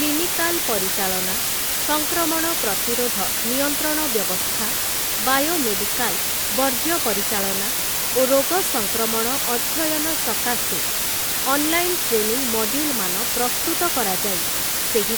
clinical ପରିଚାଳନା, ସଂକ୍ରମଣ ପ୍ରତିରୋଧ ନିୟନ୍ତ୍ରଣ ବ୍ୟବସ୍ଥା, ବାୟୋ ମେଡ଼ିକାଲ ବର୍ଜ୍ୟ ପରିଚାଳନା ଓ ରୋଗସଂକ୍ରମଣ ଅଧ୍ୟୟନ ସକାଶେ ଅନଲାଇନ ଟ୍ରେନିଂ ମଡ୍ୟୁଲମାନ ପ୍ରସ୍ତୁତ କରାଯାଇ ସେହିସବୁ